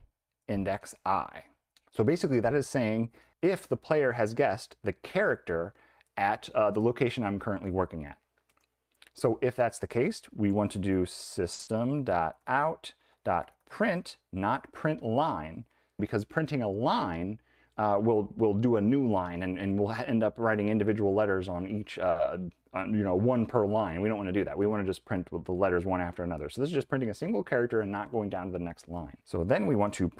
index i. So basically that is saying if the player has guessed the character at uh, the location I'm currently working at. So if that's the case, we want to do system.out.print, not print line, because printing a line uh, will will do a new line and, and we'll end up writing individual letters on each, uh, on, you know, one per line. We don't want to do that. We want to just print the letters one after another. So this is just printing a single character and not going down to the next line. So then we want to